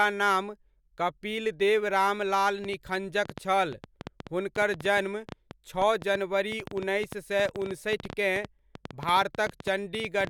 नाम कपिलदेव रामलाल निखञ्जक छल, हुनकर जन्म, छओ जनवरी उन्नैस सए उनसठिकेँ, भारतक चण्डीगढमे